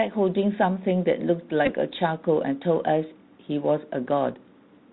back holding something that looked like a charcoal and told us he was a god